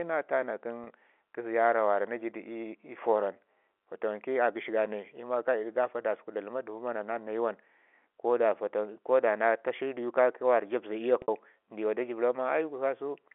na tuna kə ziyura na ji du ii porun fatawanke a gəshi ga nai i ma da gafa səku da dlama dəvo nan nayi wam ko da na tasi riwu ka kə ri ja bəze akau ndiwa da jəb ramau ma ai